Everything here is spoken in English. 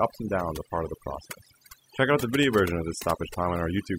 ups and downs are part of the process. Check out the video version of this stoppage time on our YouTube